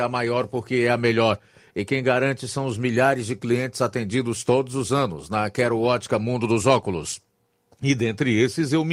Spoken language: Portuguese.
a maior porque é a melhor. E quem garante são os milhares de clientes atendidos todos os anos na Quero Ótica Mundo dos Óculos. E dentre esses eu me